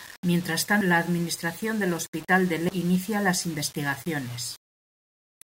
Mientras tanto, la administración del hospital de inicia las investigaciones.